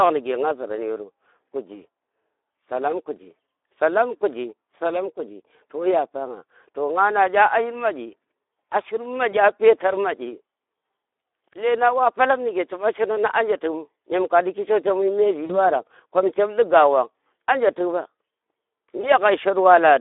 nga zirzn yero kuji salom kuji, solom kuji salam kuji toh yafa nge, nga ne ee ashir makii a petar maƙi lendaa wa pulam nige chema shiran anje tik mba? Nyem ka ndi ki sho chem vi ɓaro chem di gawan inje tik mu? me ghai shot wa lada